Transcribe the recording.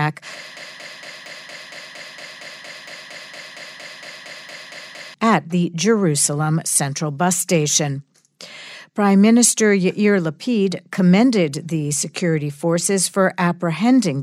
at the Jerusalem Central bus station. Prime Minister Yair Lapid commended the security forces for apprehending